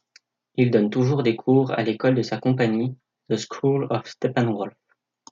Il donne toujours des cours à l'école de la compagnie, The School at Steppenwolf.